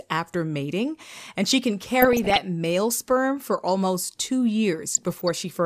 after mating, and she can carry that male sperm for almost two years before she